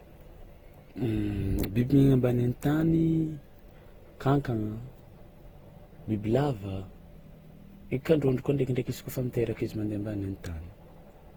Biby miaigny ambaniny tany: kankagnaa, bibilavaa, de kandrôndro koa ndraikindraiky izy koa afa mitairaka izy mandaiha ambaniny tany.